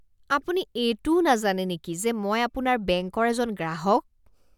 আপুনি এইটোও নাজানে নেকি যে মই আপোনাৰ বেংকৰ এজন গ্ৰাহক?